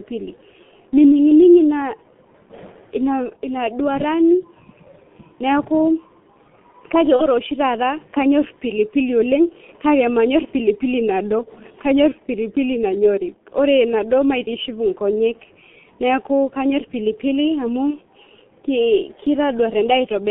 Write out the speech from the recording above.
pilipili , mininginingi ina ina inaduarani ?.Neaku kake ore oshi taata kanyor pilipili oleng kake manyor pilipili nado, kanyor pilipili nanyori , ore enado maitiship inkonyek , neeku kanyor pilipili amu kitaduar endaa